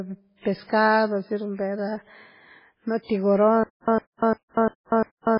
pescado zy runbe, nú tiburón